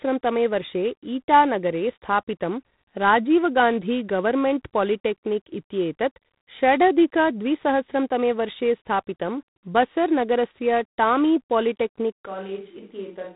तमे वर्षे ईटा नगरे स्थापितं राजीवगान्धी गवर्न्मेण्ट् पालिटेक्निक् इत्येतत्, षडधिक द्विसहस्रं तमे वर्षे स्थापितं बसर् नगरस्य टॉमी पालिटेक्निक् कालेज् इत्येतत्